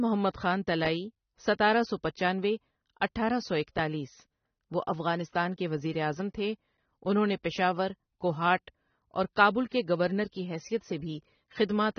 محمد خان طلائی ستارہ سو پچانوے اٹھارہ سو اکتالیس وہ افغانستان کے وزیر اعظم تھے انہوں نے پشاور ، کوہاٹ اور کابل کے گورنر کی حیثیت سے بھی خدمات